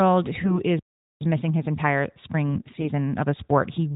old who is missing his entire spring season of a sport he